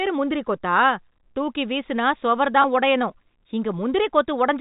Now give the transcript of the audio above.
பேர் முந்திரி கொத்தா, தூக்கி வீசினா சுவர் தான் உடையணும், இங்க முந்திரி கொத்து உடைஞ்சுரும்